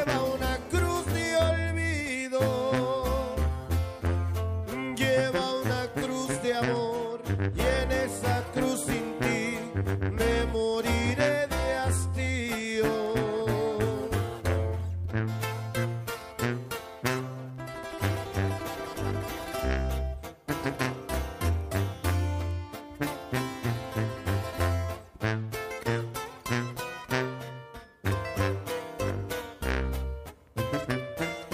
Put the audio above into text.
y en esa cruz sin ti me moriré de hastío.